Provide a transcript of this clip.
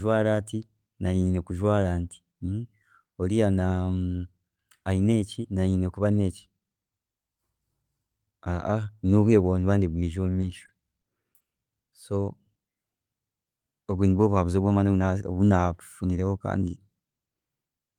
najwaara ati nanye nyine kujwaara nti, oriya ayine eki nanye nyine kuba neki, ingaaha, niiwe obwiire bwaawe nibuba nibwiija omumeisho, so obwe nibwe buhabuzi obwamaani obu naarafunire nkanye